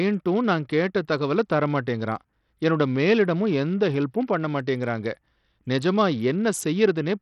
க்ளையண்ட்டும் நான் கேட்ட தகவல தர மாட்டிங்கறான் என்னோட மேலிடமும் எந்த ஹெல்ப்பும் பண்ண மாட்டேங்கறாங்க, நெஜமா என்ன செய்யறதுனே